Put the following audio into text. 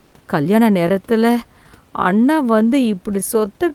கல்யாண நேரத்துல அண்ண வந்து இப்படி சொத்த பிரிக்க